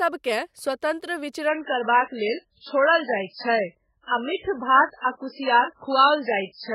ओकरासबकेँ स्वतन्त्र विचरण करबाक लेल छोड़ल जाइत छै आ मीठ भात आ कुसिआर खुआओल जाइत छै।